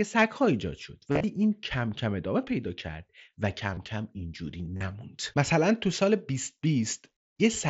سگ ها ایجاد شد ولی این کم کم ادامه پیدا کرد و کم کم اینجوری نموند مثلا تو سال 2020 یه